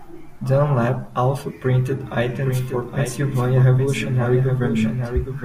Dunlap also printed items for Pennsylvania's revolutionary government.